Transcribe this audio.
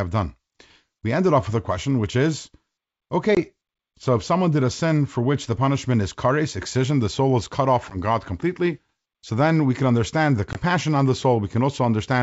have done. We ended off with a question, which is okay, so if someone did a sin for which the punishment is kares, excision, the soul is cut off from God completely. So then we can understand the compassion on the soul. We can also understand